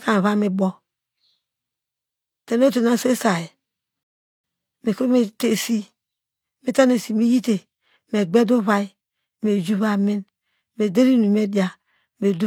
miva mi bow tenu oten aswei saȳ mikre meta esi mite esimiyite me gbede ovai mediya medove